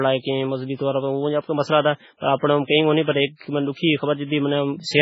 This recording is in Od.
لازمذھب جی مصلی جی کرتی مارا پر او اوا جا آپکہ مصلا ھتہ آپنڑی کئین کونی ڈکھ ھا